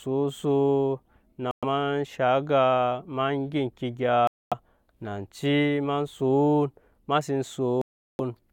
soso na ma shaŋ aga magya eŋke egya nanci ma son ma sen son